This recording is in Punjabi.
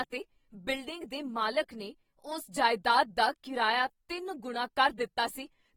ਅਤੇ ਬਿਲਡਿੰਗ ਦੇ ਮਾਲਕ ਨੇ ਉਸ ਜਾਇਦਾਦ ਦਾ ਕਿਰਾਇਆ ਤਿੰਨ ਗੁਣਾ ਕਰ ਦਿੱਤਾ ਸੀ